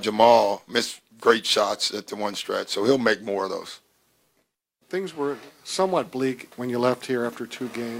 Jamal missed great shots at the one stretch, so he'll make more of those. Things were somewhat bleak when you left here after two games,